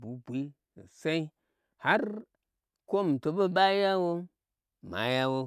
bwui bwui so sain har kwo mi to ɓo ɓa yawon mayawo